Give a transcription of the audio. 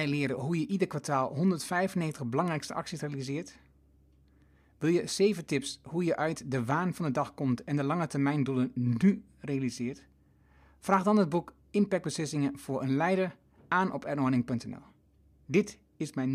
leren hoe je ieder kwartaal 195 belangrijkste acties realiseert? Wil je 7 tips hoe je uit de waan van de dag komt en de lange termijn doelen nu realiseert? Vraag dan het boek Impact voor een leider aan op ernohanning.nl. Dit is mijn